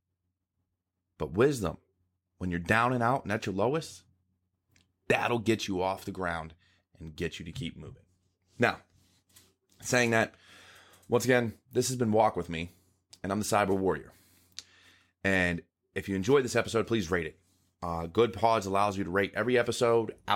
But wisdom, when you're down and out and at your lowest, that'll get you off the ground and get you to keep moving. Now, saying that, once again, this has been Walk With Me and I'm the Cyber Warrior. And if you enjoyed this episode, please rate it. Uh, Goodpods allows you to rate every episode.